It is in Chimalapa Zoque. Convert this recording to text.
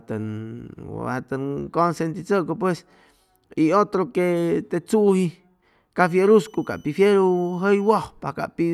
tʉn consentichʉcʉ pues y otro que te chuji ca fiuruscu cap pi fiuru jʉywʉjpa cap pit